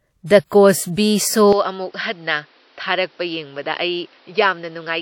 "ꯗ Cosby Show" ꯑꯃꯨꯛ ꯍꯟꯅ ꯊꯥꯔꯛꯄ ꯌꯦꯡꯕꯗ ꯑꯩ ꯌꯥꯝꯅ ꯅꯨꯡꯉꯥꯏꯈꯤ